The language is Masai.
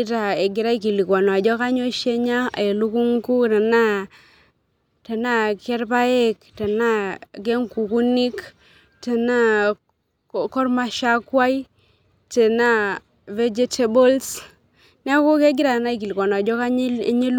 egirae aikilikwanu ajo kanyoo oshi enya elukungu tenaa, tenaa kerpaek , tenaa kenkukunik, tenaa kormashakwai, tenaa vegetables neeku kegira aikilkwanu ajo kanyoo enya